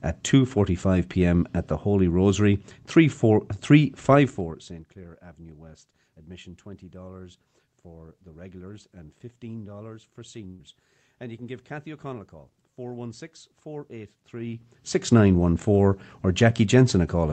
at 2:45 p.m. at the Holy Rosary, 354 St Clair Avenue West. Admission $20 for the regulars and $15 for seniors. And you can give Kathy O'Connell a call 416 483 6914 or Jackie Jensen a call